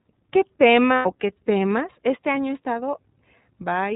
qué tema o qué temas este año ha estado va y